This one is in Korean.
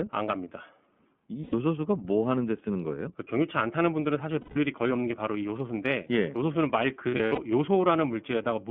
안 갑니다. 이 요소수가 뭐 하는데 쓰는 거예요? 그 경유차 안 타는 분들은 사실 일이 거의 없는 게 바로 이 요소수인데 예. 요소수는 말 그대로 요소라는 물질에다가 물